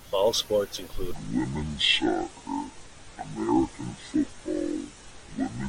Fall sports include women's soccer, American football, women's